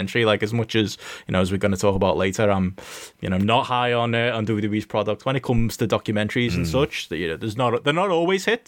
Like, as much as, you know, as we're going to talk about later, I'm, you know, not high on it, uh, on WWE's product when it comes to documentaries mm. and hmm. such. You know, there's not, they're not always hits.